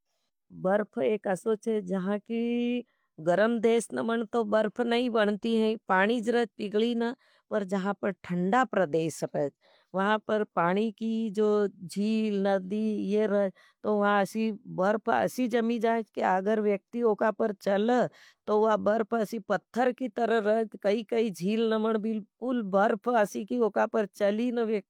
बर्फ एक असो चे जहां की गरम देश नमन तो बर्फ नहीं बनती हैं। पानी ज़रज पिगली नहीं पर जहां पर थंड़ा प्रदेश रहे ज़। वहाँ पर पानी की जो जील, नदी ये रहे तो वहाँ असी बर्फ असी जमी जाएज। के आगर वेक्ति ओकापर चल तो वह बर